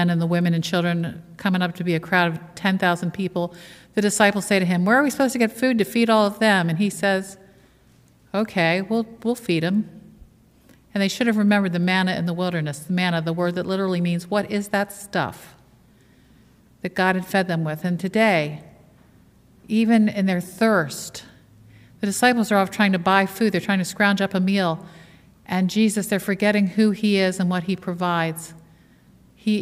and the women and children coming up to be a crowd of 10,000 people. The disciples say to him, Where are we supposed to get food to feed all of them? And he says, Okay, we'll, we'll feed them. And they should have remembered the manna in the wilderness, the manna, the word that literally means, What is that stuff that God had fed them with? And today, even in their thirst, the disciples are off trying to buy food, they're trying to scrounge up a meal. And Jesus, they're forgetting who he is and what he provides. He